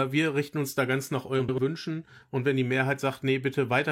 Äh, wir richten uns da ganz nach euren Wünschen. Und wenn die Mehrheit sagt, nee, bitte weiterhin